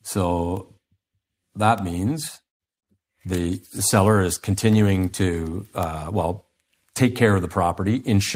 So that means the seller is continuing to, uh, well, take care of the property, insure